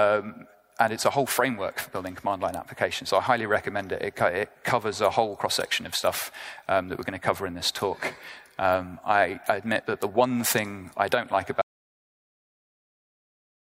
Um, and it's a whole framework for building command line applications. So I highly recommend it. It, co it covers a whole cross section of stuff um, that we're going to cover in this talk. Um, I, I, admit that the one thing I don't like about